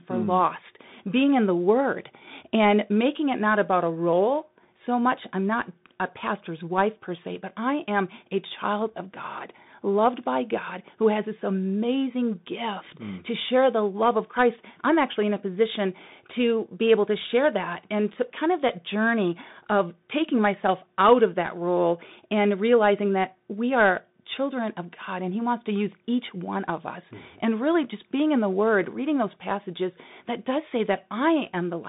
for mm. lost, being in the word and making it not about a role so much. I'm not a pastor's wife per se, but I am a child of God, loved by God, who has this amazing gift mm. to share the love of Christ. I'm actually in a position to be able to share that and to kind of that journey of taking myself out of that role and realizing that we are children of God, and He wants to use each one of us. Mm-hmm. And really, just being in the Word, reading those passages that does say that I am the light